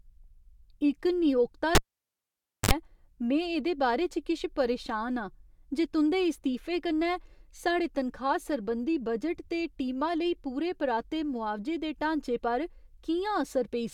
इक नियोक्ता में एह्दे बारे च किश परेशान आं जे तुं'दे इस्तीफे कन्नै साढ़े तनखाह सरबंधी बजट ते टीमा लेई पूरे पराते मुआवजे दे ढांचे पर कि'यां असर पेई